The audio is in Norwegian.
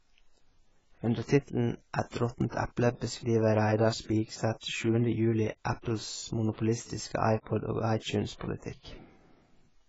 Under tittelen "Et råttent eple" beskriver Reidar Spigseth 7. juli Apples monopolistiske iPod- og iTunes-politikk.